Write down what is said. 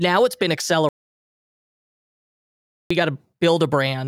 Now it's been accelerated. we got to build a brand